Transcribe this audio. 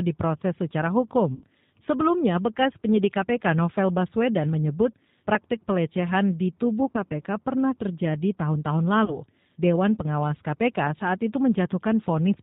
diproses secara hukum. Sebelumnya, bekas penyidik KPK Novel Baswedan menyebut praktik pelecehan di tubuh KPK pernah terjadi tahun-tahun lalu. Dewan Pengawas KPK saat itu menjatuhkan vonis